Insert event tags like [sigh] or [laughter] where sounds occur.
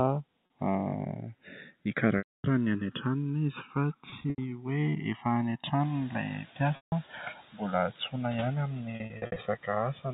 [hesitation] hikarakara ny any an-tranony izy fa tsy hoe efa any an-tranony ilay mpiasa mbola antsoina ihany amin’ny resaka asa